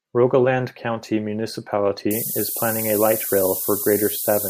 Rogaland County Municipality is planning a light rail for Greater Stavanger.